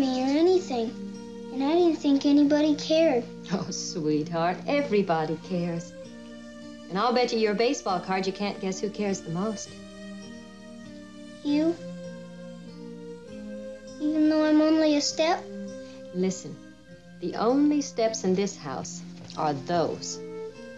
me or anything, and I didn't think anybody cared. Oh, sweetheart, everybody cares. And I'll bet you your baseball card you can't guess who cares the most. You? a step? Listen, the only steps in this house are those